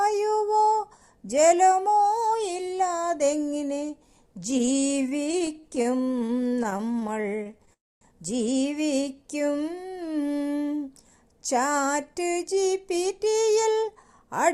ജലമോ ഇല്ലാതെങ്ങനെ ജീവിക്കും നമ്മൾ ജീവിക്കും ചാറ്റ് ജി പി ടിയിൽ